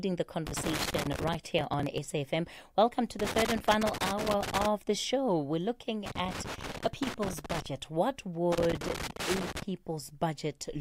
the conversation right here on SAFM. Welcome to the third and final hour of the show. We're looking at a people's budget. What would a people's budget